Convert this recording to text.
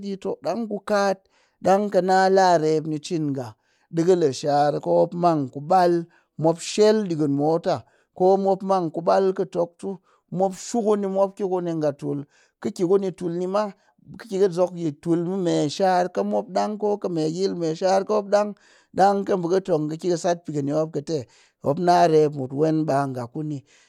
reyit'oh ɗang ku kat ɗang kɨ na larep cin nga, ɗi kɨ le shar ka mop mang ku ɓal mop shel ɗikɨn mota ko mop mang ku ɓal kɨ toktu mop shu ku ni mop ki kuni nga tul kɨ ki kuni ma kɨ ki kɨ zok fi me sharka mop ɗang ko kɨ meyil mu me sharka mop ɗang, ɗang kɨ ɓa kɨ tong kɨ ki kɨ sat pikɨnmop kɨ tɨ mop na rep mut wen ɓaa nga kuni,